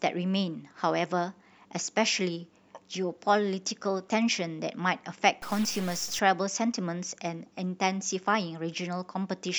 that remain however especially geopolitical tension that might affect consumer travel sentiments and intensifying regional competition